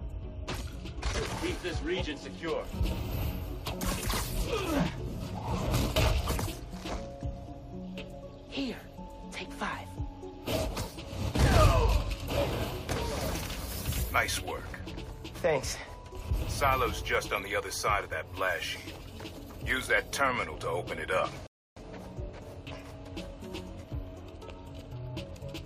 secure. Here, take five. Nice work. Thanks. Silo's just on the other side of that blast shield. Use that terminal to open it up.